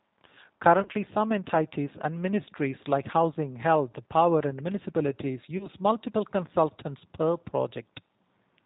currently some entities and ministries like housing health power and municipalities use multiple consultants per project